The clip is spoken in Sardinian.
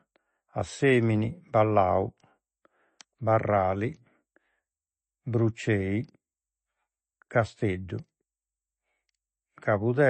Assemini Ballau Barrali Brucei Casteddu Cabuderra